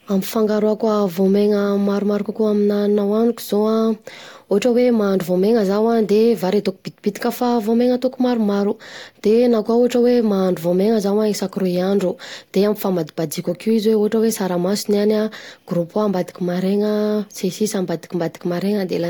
Ampifangaroako voamaina maromaro kokoa aminà hanina hoaniko zao an ohatra hoe: mahandro voamaina zaho an de vary ataoko bitibitika fa, voamaina ataoko maromaro de na koa ohatra hoe mahandro voamaina zaho isaky roy andro, de ampifamadibadeko akeo izy ohatra hoe: tsaramaso niany an gros poid ambadika maraina, tsiasisa ambadika ambadika maraina, de